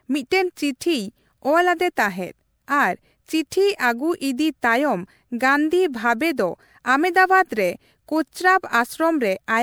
ᱢᱤᱫᱴᱮᱱ ᱪᱤᱴᱷᱤᱭ ᱚᱞ ᱟᱫᱮ ᱛᱟᱦᱮᱸᱫ ᱟᱨ ᱪᱤᱴᱷᱤ ᱟᱹᱜᱩ ᱤᱫᱤ ᱛᱟᱭᱚᱢ ᱜᱟᱱᱫᱷᱤ ᱵᱷᱟᱵᱷᱮ ᱫᱚ ᱟᱦᱢᱮᱫᱟᱵᱟᱫ ᱨᱮ ᱠᱳᱪᱨᱟᱵ ᱟᱥᱨᱚᱢ ᱨᱮ